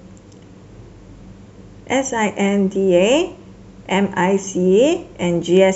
S I N D A M I C E and G S